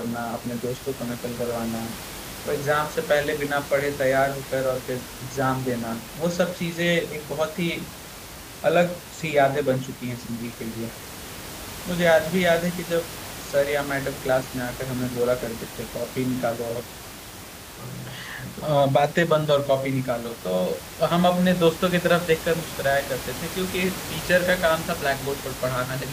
करना अपने दोस्तों को नकल करवाना वो एग्जाम से पहले बिना पढ़े तैयार होकर और फिर एग्जाम देना वो सब चीजें एक बहुत ही अलग सी यादें बन चुकी हैं जिंदगी के लिए मुझे आज भी याद है कि जब सर या मैडम क्लास में आकर हमें बोला करते थे कॉपी निकालो और अ, बातें बंद और कॉपी निकालो तो हम अपने दोस्तों की तरफ देखकर मुस्कुराया करते थे क्योंकि टीचर का काम था ब्लैक बोर्ड पर पढ़ाना लेकिन